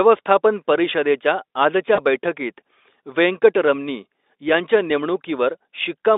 व्यवस्थापन परिषदेच्या आजच्या बैठकीत वेंकटरमनी यांच्या नेमणुकीवर